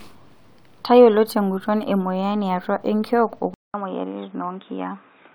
Tayiolo tenguton emoyian yaatua enkiok ukulie moyiaritin oo nkiyiaa.